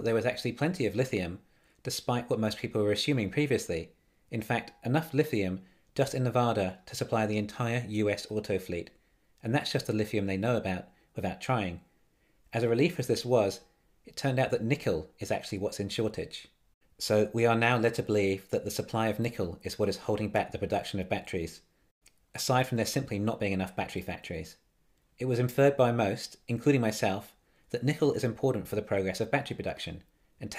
there was actually plenty of lithium, despite what most people were assuming previously. In fact, enough lithium just in Nevada to supply the entire US auto fleet, and that's just the lithium they know about without trying. As a relief as this was, it turned out that nickel is actually what's in shortage. So we are now led to believe that the supply of nickel is what is holding back the production of batteries, aside from there simply not being enough battery factories. It was inferred by most, including myself, that nickel is important for the progress of battery production, and